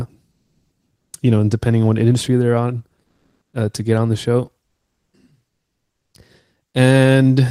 you know, and depending on what industry they're on, uh, to get on the show. And